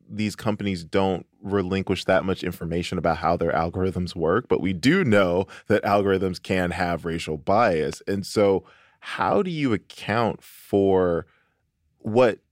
these companies don't relinquish that much information about how their algorithms work, but we do know that algorithms can have racial bias. And so, how do you account for what